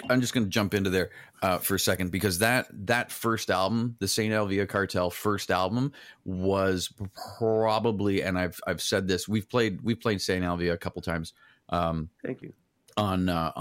I'm just going to jump into there uh, for a second because that that first album, the Saint Alvia Cartel first album, was probably and I've I've said this we've played we've played Saint Alvia a couple times. Um, Thank you on uh,